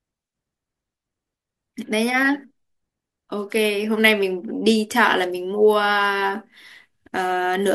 Đấy nhá. Ok, hôm nay mình đi chợ là mình mua ờ, nửa